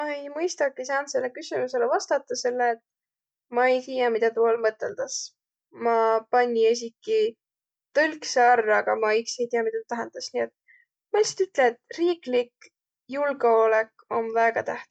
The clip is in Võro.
ei mõistaki sääntsele küsümüsele vastata, selle et ma-i tiiäq, midä tuu all mõtõldas. Ma panni esiki, tõlksõ ärq, aga ma iks ei tiiäq, midä tuu tähendäs, nii et ma lihtsalt ütle, et riiklik julgõolõk om väega